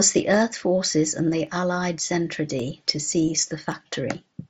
the Earth forces and the allied Zentradi to seize the factory.